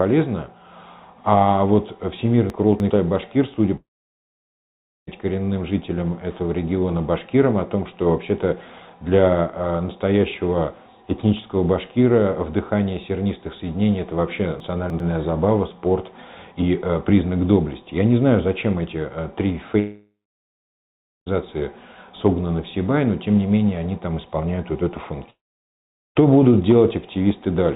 полезно – а вот всемирный Курултай Башкир, судя коренным жителям этого региона башкирам о том, что вообще-то для э, настоящего этнического башкира вдыхание сернистых соединений – это вообще национальная забава, спорт и э, признак доблести. Я не знаю, зачем эти э, три фейковых организации согнаны в Сибай, но тем не менее они там исполняют вот эту функцию. Что будут делать активисты дальше?